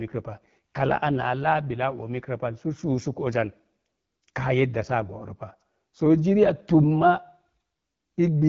rəpa ana a laa bilaa oomik rə pan sə ozan kaa saa go'rəpa. Soo jiri a tumma i